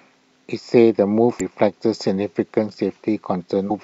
it's said the move reflects the significant safety concerns over